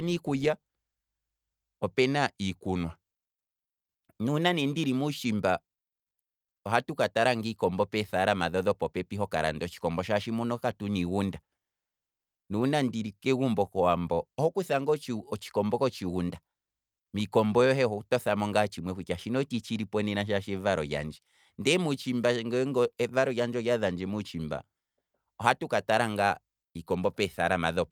iikulya, opena iikunwa, nuuna ne ndili muutshimba ohatu ka talane otshikombo peefalama dhoka dhili popepi hokalanda otshikombo shaashi muno katuna iigunda, nuuna ndili kegumbo kowambo, ohokutha ngaa otshi otshikombo kotshigunda, miikombo yohe oho tothamo ngaa kutya, shino otii tshilipo nena shaashi evalo lyandje, ndee mutshimba ngenge evalo lyandje olyaadhandje muutshimba, ohatu katala ngaa iikombo peefalama dho